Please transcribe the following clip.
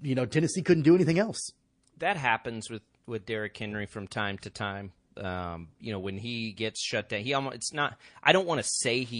you know, Tennessee couldn't do anything else. That happens with with Derrick Henry from time to time. Um, you know, when he gets shut down, he almost it's not I don't want to say